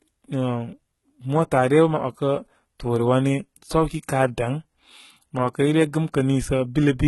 nə' mota ryə bə' mə 'wakə toore wane sawki ka' daŋ. Mo wakə ire gɨmkə niisə bilbi